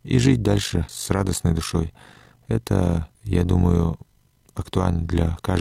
и жить дальше с радостной душой. Это, я думаю, актуально для каждого